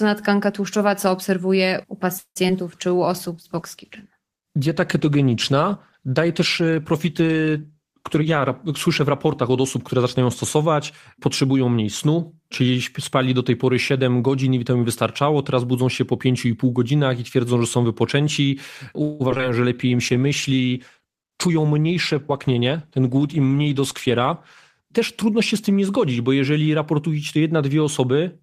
tkanka tłuszczowa, co obserwuję u pacjentów czy u osób z box kitchen. Dieta ketogeniczna daje też y, profity, które ja słyszę w raportach od osób, które zaczynają stosować, potrzebują mniej snu, czyli spali do tej pory 7 godzin i to im wystarczało, teraz budzą się po 5,5 godzinach i twierdzą, że są wypoczęci, uważają, że lepiej im się myśli, czują mniejsze płaknienie, ten głód im mniej doskwiera. Też trudno się z tym nie zgodzić, bo jeżeli raportujecie to jedna, dwie osoby,